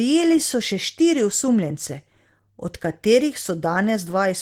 Prijeli so še štiri osumljence, od katerih so danes dva